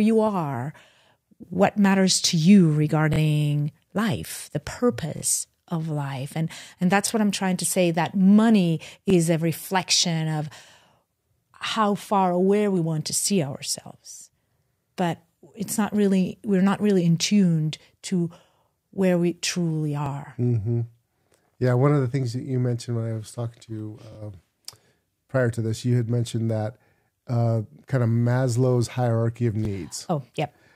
you are, what matters to you regarding life, the purpose of life. And, and that's what I'm trying to say that money is a reflection of how far away we want to see ourselves. But it's not really, we're not really in tuned to where we truly are. Mm-hmm. Yeah, one of the things that you mentioned when I was talking to you um, prior to this, you had mentioned that uh, kind of Maslow's hierarchy of needs. Oh, yep.